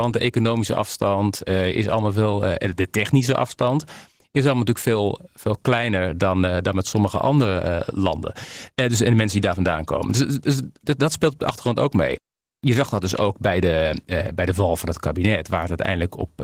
de economische afstand is allemaal wel. de technische afstand is allemaal natuurlijk veel, veel kleiner dan, eh, dan met sommige andere eh, landen. Eh, dus, en de mensen die daar vandaan komen. Dus, dus dat, speelt op de achtergrond ook mee. Je zag dat dus ook bij de, bij de val van het kabinet, waar het uiteindelijk op,